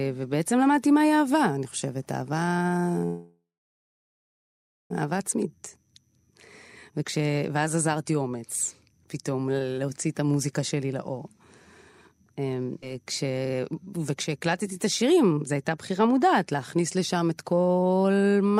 ובעצם למדתי מהי אהבה, אני חושבת, אהבה, אהבה עצמית. וכש... ואז עזרתי אומץ, פתאום להוציא את המוזיקה שלי לאור. אמ, וכש... וכשהקלטתי את השירים, זו הייתה בחירה מודעת, להכניס לשם את כל מה